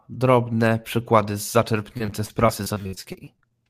drobne przykłady, zaczerpnięte z prasy sowieckiej."